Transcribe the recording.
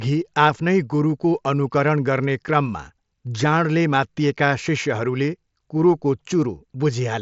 अघि आफ्नै गुरुको अनुकरण गर्ने क्रममा जाँडले मात्तिएका शिष्यहरूले कुरोको चुरो बुझिहाले।